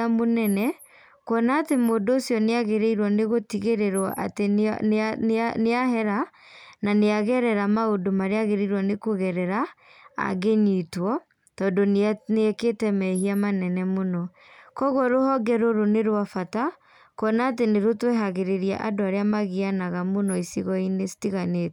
mũnene, kuona atĩ mũndũ ũcio nĩagĩrĩirwo nĩgũtigĩrĩrwo atĩ nĩa nĩa nĩa nĩahera, na nĩagerera maũndũ marĩa agĩrĩirwo nĩkũgerera angĩnyitwo, tondũ nĩ nĩekĩte mehia manene mũno. Koguo rũhonge rũrũ nĩ rwa bata, kuona atĩ nĩtũehagĩrĩria andũ arĩa magianaga mũno icigoinĩ citiganĩte.